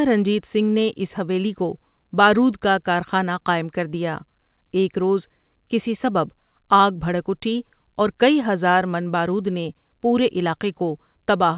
رنجیت سنگھ نے اس حویلی کو بارود کا کارخانہ قائم کر دیا ایک روز کسی سبب آگ بھڑک اٹھی اور کئی ہزار من بارود نے پورے علاقے کو تباہ